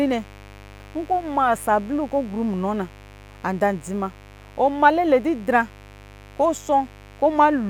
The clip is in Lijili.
nɛ nkɔ ɔma sapluu kɔ ɔgru munɔ na anda dzi ma ɔma lɛlɛ didra kɔ ɔshɔ ko